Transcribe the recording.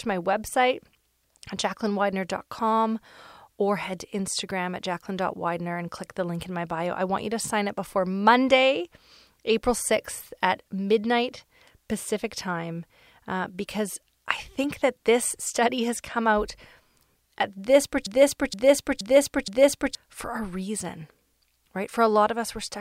to my website at jacquelinewidener.com, or head to Instagram at jacqueline.widener and click the link in my bio. I want you to sign up before Monday, April 6th at midnight Pacific time, uh, because I think that this study has come out at this particular for a reason right? For a lot of us, we're stuck